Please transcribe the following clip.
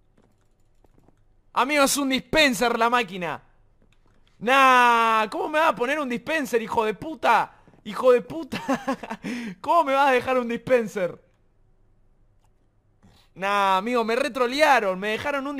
Amigo, es un dispenser la máquina. Nah, ¿cómo me va a poner un dispenser, hijo de puta? Hijo de puta. ¿Cómo me vas a dejar un dispenser? Nah, amigo, me retrolearon. Me dejaron un